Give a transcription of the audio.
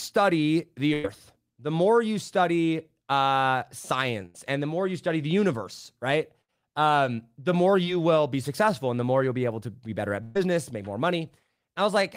study the earth, the more you study uh, science and the more you study the universe, right? Um, the more you will be successful and the more you'll be able to be better at business, make more money. I was like,